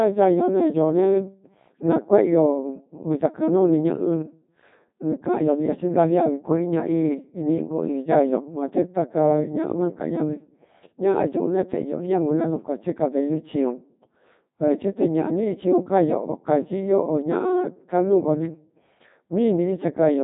saꞌa ñañó ne ñoō ne nakuéꞌe o uda kaꞌa nú ini ñaꞌa kaꞌan ño niꞌi ña tsí ntadiáꞌvi kueꞌen ña iniꞌingo ɨ ñáño ma te ta ka ñaꞌa nakaꞌan ñá ne ñá añuꞌu né teꞌe ō ia ngo né dunjuān tsí kadēñú chi u vē tsí te ñāꞌa níꞌicñuu ká io o kañiꞌi o o ñaꞌa tanúu ngo ne míi nīꞌi chá kaiō